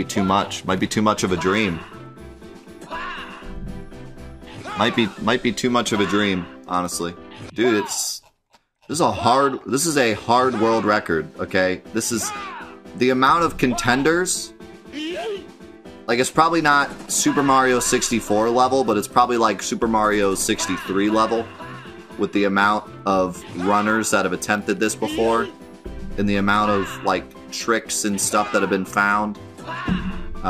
too much. Might be too much of a dream. Might be might be too much of a dream, honestly. Dude, it's... This is a hard... This is a hard world record, okay? This is... The amount of contenders like, it's probably not Super Mario 64 level, but it's probably like Super Mario 63 level with the amount of runners that have attempted this before and the amount of, like, tricks and stuff that have been found.